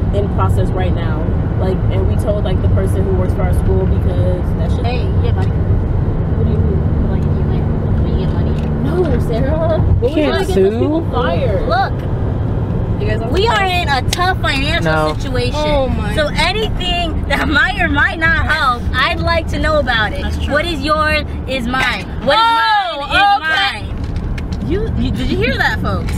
in process right now. Like, and we told like the person who works for our school because that's just. Hey, yeah get do Like, you get money. No, Sarah. What we can't sue. fired. Look. Are we are in a tough financial no. situation. Oh so anything that might or might not help, I'd like to know about it. What is yours is mine. What oh, is mine is okay. mine. You, you did you hear that, folks?